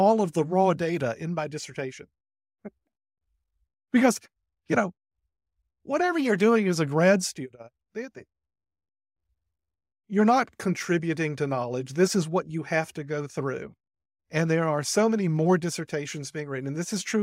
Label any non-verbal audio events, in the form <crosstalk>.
all of the raw data in my dissertation. <laughs> because, you know, whatever you're doing as a grad student, they, the, you're not contributing to knowledge. This is what you have to go through. And there are so many more dissertations being written. And this is true